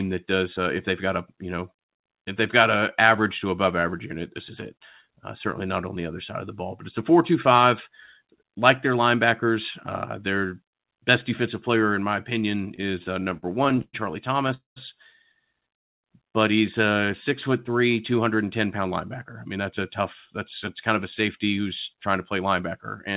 that does uh, if they've got a you know if they've got a average to above average unit, this is it. Uh, certainly not on the other side of the ball, but it's a 4 2 5. Like their linebackers, uh, their best defensive player, in my opinion, is uh, number one, Charlie Thomas, but he's a six foot three, 210 pound linebacker. I mean, that's a tough, that's, that's kind of a safety who's trying to play linebacker.